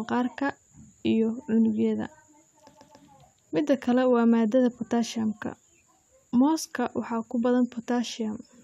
mooska